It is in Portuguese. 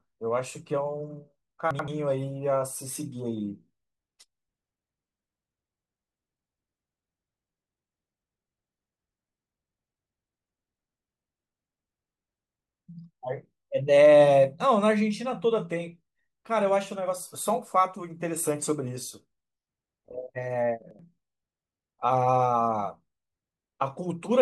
Eu acho que é um caminho aí a se seguir aí. É, é... Não, na Argentina toda tem. Cara, eu acho um negócio, só um fato interessante sobre isso. É, A, a cultura